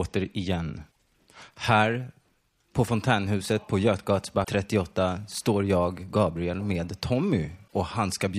återigen. Här på fontänhuset på Götgatsbacken 38 står jag, Gabriel, med Tommy. Och han ska